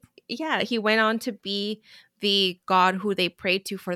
Yeah, he went on to be the god who they prayed to for